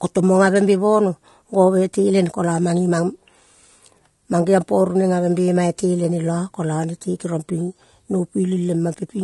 Tomong avem be bono gove tele ne kolo mange mang mangeong po roneng ave mai telene lo nete kerong ping no piling lemam pe ping